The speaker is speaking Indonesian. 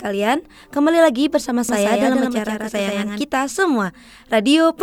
sekalian. Kembali lagi bersama saya dalam acara kesayangan kita semua, Radio